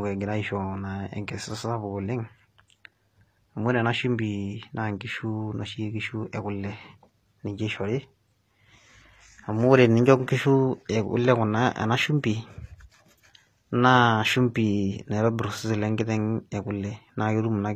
egira aisho naa enkisisa sapuk oleng', amu ore enashimbii naa nkishu noshi kishu ekole ninche eishori amu tenincho inkishu ekole kuna ena shumbi naa shumbi naitobirr osesen lenkiteng' ekole. Naaketum ina